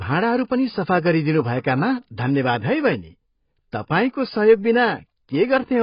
भाँडाहरू पनि सफा गरिदिनु भएकामा धन्यवाद है बहिनी। तपाईँको सहयोगबिना के गर्थेँ